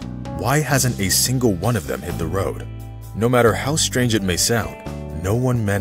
Why hasn't a single one of them hit the road? No matter how strange it may sound, no one